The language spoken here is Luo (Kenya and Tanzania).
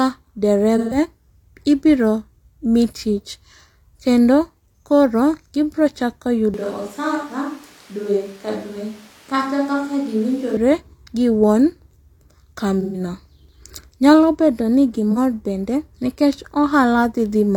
derepe ibiro mi tich. Kendo koro gibiro chako yudo osara dwe ka dwe kata kaka giwinjore giwuon kambino. Nyalo bedoni gimor bende nikech ohala dhidhi